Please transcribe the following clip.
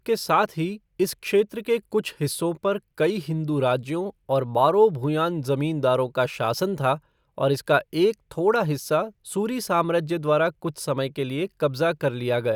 इसके साथ ही, इस क्षेत्र के कुछ हिस्सों पर कई हिंदू राज्यों और बारो भुयान जमींदारों का शासन था, और इसका एक थोड़ा हिस्सा सूरी साम्राज्य द्वारा कुछ समय के लिए कब्जा कर लिया